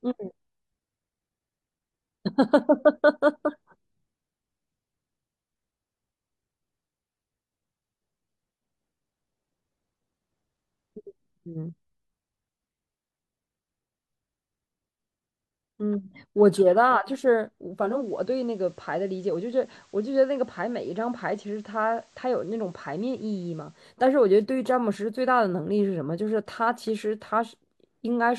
嗯。嗯嗯，我觉得啊，就是反正我对那个牌的理解，我就觉我就觉得那个牌每一张牌其实它它有那种牌面意义嘛。但是我觉得对于詹姆斯最大的能力是什么？就是他其实他是应该